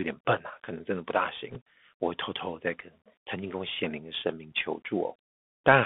点笨啊，可能真的不大行。我会偷偷在跟曾经跟我显灵的神明求助哦。当然